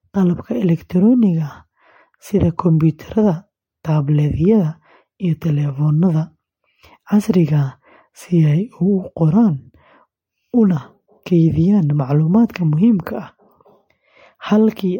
qalabka elektaroonigga ah sida kombiyuutarada, tablet-yada iyo telefoonnada casriga ah si ay ugu qoraan una kaydiyaan macluumaadka muhiimka ah, halkii